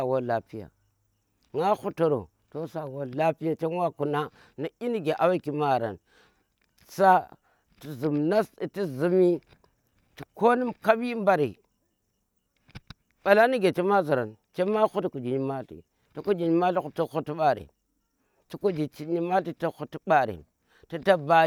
war lafiye. nga ghutoro to sa war lapiya chem wa kuna ni inige a ɓa ma maran sa koh nim kap yhi mbari, ɓolar nige chema ziran chema, khut kuji nyimalti, ti kuji nyimolti tik khuti ɓorem, tu kuji tik khuti mbare ti taba